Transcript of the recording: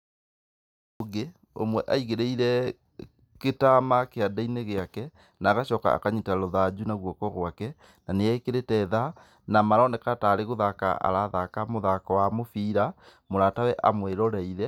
ũngĩ, ũmwe aigĩrĩire gĩtama kĩande-inĩ gĩake, na agacoka akanyita rũthanju na guoko gwake, na nĩ ekĩrĩte tha, na maroneka tarĩ gũthaka arathaka mũthako wa mũbira, mũratawe amwĩroreire,